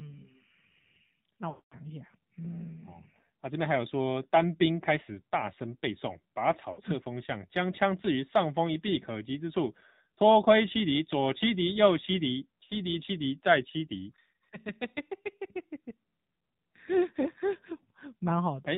嗯，让想一下，嗯，哦，那这边还有说，单兵开始大声背诵，拔草侧风向，将枪置于上风一臂可及之处，脱盔七敌，左七敌，右七敌，七敌七敌再七敌。蛮好的，哎，